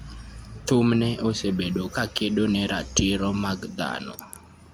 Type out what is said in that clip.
Thumne osebedo kakedo ne ratiro mag dhano.